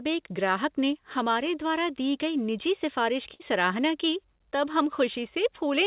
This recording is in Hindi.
जब एक ग्राहक ने हमारे द्वारा दी गई निजी सिफ़ारिश की सराहना की तब हम ख़ुशी से फूले